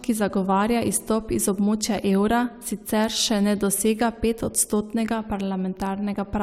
ki zagovarja izstop iz območja evra, sicer še ne dosega petodstotnega parlamentarnega